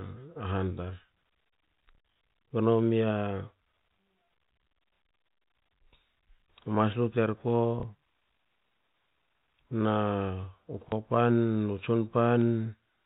han tar gnomi a maslu terko nu kopan nu tsonpa